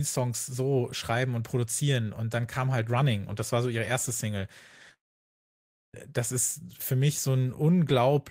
RB-Songs so schreiben und produzieren. Und dann kam halt Running und das war so ihre erste Single. das ist für mich so ein unglaublich,